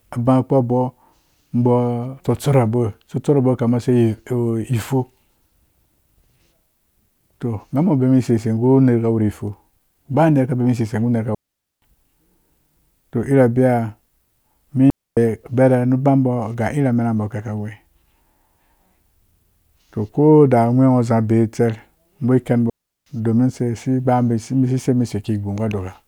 ba banghiko bɔɔ bo atsotsarabo tsotsarabo kama se ifuro to ngha mo bemi sisei gu nerwi ka muri fuw ba nera ka bemi sisei gu nerka to iri biya mi dai bere nu bãbo ga irin menake kawe to koda gweengho za beyi tser bo kanbo domin se asi seibo ki yu gu doka